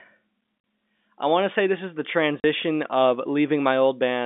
I want to say this is the transition of leaving my old band